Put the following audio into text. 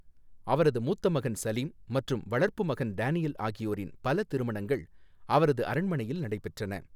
அவரது மூத்த மகன் சலீம் மற்றும் வளர்ப்பு மகன் டேனியல் ஆகியோரின் பல திருமணங்கள் அவரது அரண்மனையில் நடைபெற்றன.